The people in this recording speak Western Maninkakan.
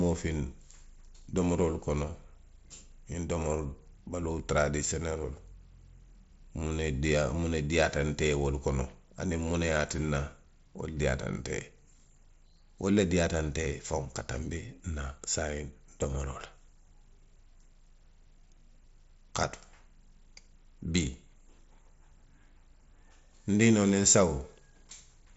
moofiŋ domoroolu kono, ňiŋ domoroolu, baluu taradisiyoneloolu. muŋ ne diiyaa, muŋ ne diiyaa nte ye wolu kono. aniŋ munne ye a tinna wolu diiyaata nte ye? Wolu le diiyaata nte ye faŋ ka tanbi nna saayiŋ domoroolu la, kaatu. bii, ndiinoo niŋ nsawoo.